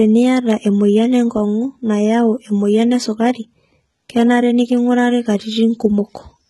teniyata emoyian oonkonyek nayau emoyian esukari, kenare nikingurari katitin kumok.